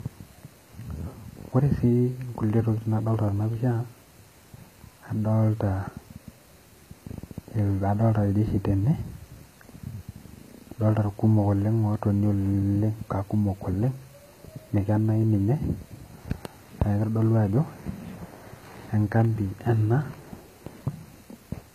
Ore sii nkulie tokitin nadolita tena pisha adolita iljeshi tene adolitai irkumok oleng' otoni aa kumok oleng' mikenayu ninye, neeku kitodolu ajo enkapi ena